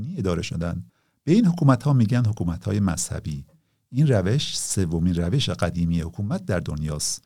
اداره شدن به این حکومت ها میگن حکومت های مذهبی این روش سومین روش قدیمی حکومت در دنیاست